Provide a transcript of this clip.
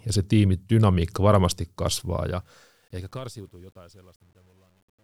Ja se tiimidynamiikka varmasti kasvaa ja ehkä karsiutuu jotain sellaista, mitä me ollaan niin kuin